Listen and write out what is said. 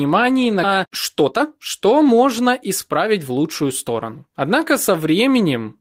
внимание иногда на что-то, что можно исправить в лучшую сторону. Однако со временем